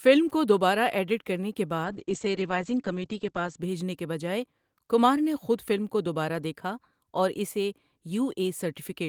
film کو دوبارہ edit کرنے کے بعد، اسے ریوائزنگ کمیٹی کے پاس بھیجنے کے بجائے، کمار نے خود فلم کو دوبارہ دیکھا اور اسے یو اے سرٹیفکیٹ